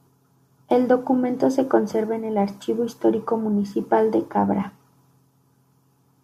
El documento se conserva en el archivo histórico municipal de Cabra.